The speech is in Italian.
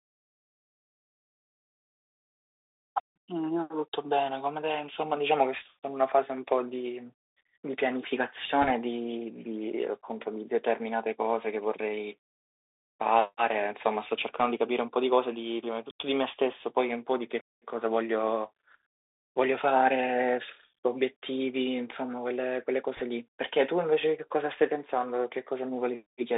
Mm, io tutto bene, come te, insomma, diciamo che sto in una fase un po' di, di pianificazione di, di, appunto, di determinate cose che vorrei fare, insomma, sto cercando di capire un po' di cose, di, prima di tutto di me stesso, poi un po' di che cosa voglio, voglio fare, s- obiettivi, insomma, quelle, quelle cose lì. Perché tu invece che cosa stai pensando? Che cosa mi volevi